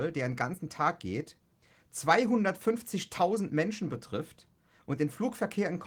der einen ganzen Tag geht, 250.000 Menschen betrifft und den Flugverkehr in